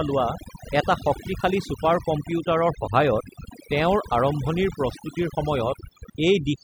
লোৱা এটা শক্তিশালী ছুপাৰ কম্পিউটাৰৰ সহায়ত তেওঁৰ আৰম্ভণিৰ প্ৰস্তুতিৰ সময়ত এই